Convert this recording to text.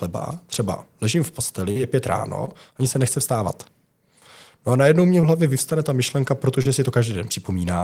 chleba, třeba ležím v posteli, je pět ráno, ani se nechce vstávat. No a najednou mě v hlavě vyvstane ta myšlenka, protože si to každý den připomínám,